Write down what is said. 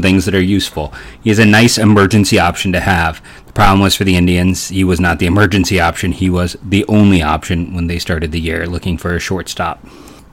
things that are useful. He is a nice emergency option to have. The problem was for the Indians, he was not the emergency option, he was the only option when they started the year looking for a shortstop.